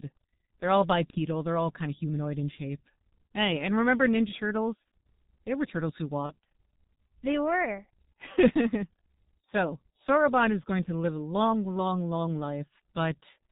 They're all bipedal, they're all kind of humanoid in shape. Hey, and remember Ninja Turtles? They were turtles who walked. They were. so, Soroban is going to live a long, long, long life, but